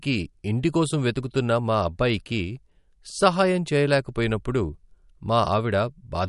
ఇంటి కోసం వెతుకుతున్న మా అబ్బాయికి సహాయం చేయలేకపోయినప్పుడు మా ఆవిడ